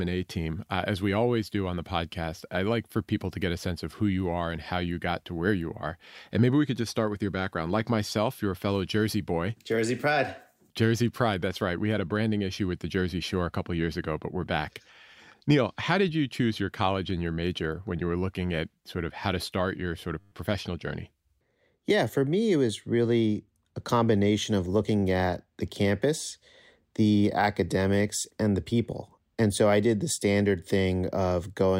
M&A team, uh, as we always do on the podcast, I like for people to get a sense of who you are and how you got to where you are. And maybe we could just start with your background. Like myself, you're a fellow Jersey boy. Jersey pride. Jersey pride, that's right. We had a branding issue with the Jersey Shore a couple years ago, but we're back. Neil, how did you choose your college and your major when you were looking at sort of how to start your sort of professional journey? Yeah, for me, it was really a combination of looking at the campus the academics and the people. And so I did the standard thing of going